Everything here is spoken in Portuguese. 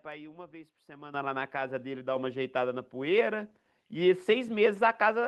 para ir uma vez por semana lá na casa dele dar uma ajeitada na poeira. E seis meses a casa